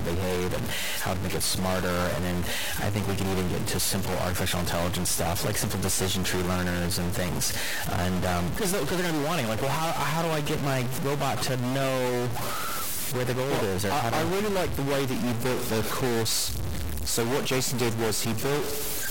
behave and how to make it smarter. And then I think we could even get into simple artificial intelligence stuff, like simple decision tree learners and things. And because um, because they're going to be wanting like, well, how how do I get my robot to know? where the gold well, is, or I, to... I, really like the way that you built the course. So what Jason did was he built